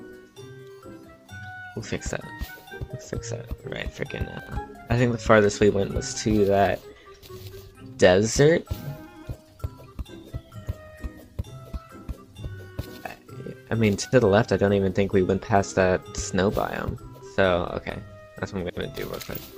We'll fix that. We'll fix that right freaking now. I think the farthest we went was to that desert I mean, to the left, I don't even think we went past that snow biome. So, okay. That's what I'm gonna do real quick.